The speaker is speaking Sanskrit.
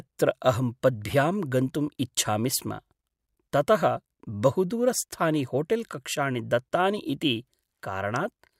यत्र अहं पद्भ्यां गन्तुम् इच्छामि स्म, ततः बहुदूरस्थानि होटेल्कक्षाणि दत्तानि इति कारणात्